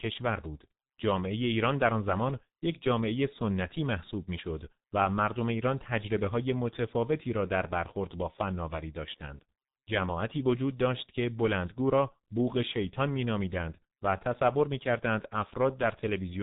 کشور بود. جامعه ایران در آن زمان یک جامعه سنتی محسوب میشد و مردم ایران تجربه های متفاوتی را در برخورد با فناوری داشتند. جماعتی وجود داشت که بلندگو را بوغ شیطان مینامیدند و تصور کردند افراد در تلویزیون